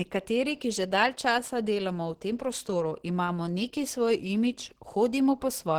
Nekateri, ki že dalj časa delamo v tem prostoru, imamo neki svoj imidž, hodimo po svoji